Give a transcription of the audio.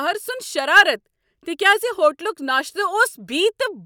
بہرٕ سُند شرارتھ تکیاز ہوٹلک ناشتہٕ اوس بی تہٕ